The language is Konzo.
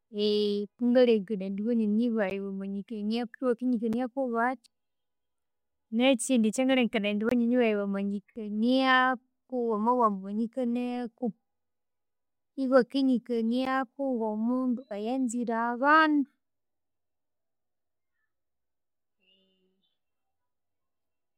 Eghe kungalengekania indi banyonyi bayi bamanyikaniaku ikubakendinyikaniaku bathya. Nekyindi ekyangalengekanaya indi banyonyi bayi bamanyikaniaku bamabughambu banyikanayeku, ibakinyikaniaku ngomundu ayanzire abandu